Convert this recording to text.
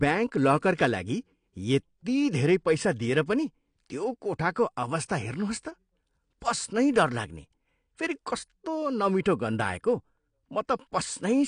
Bank लकरका यति धेरै लागि पैसा दिएर पनि त्यो कोठाको अवस्था हेर्नुहोस् त! पस्नै डर लाग्ने। फेरि कस्तो नमिठो गन्ध आएको! म त पस्नै